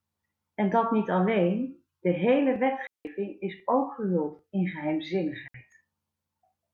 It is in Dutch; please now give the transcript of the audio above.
En dat niet alleen: de hele wetgeving is ook gehuld in geheimzinnigheid.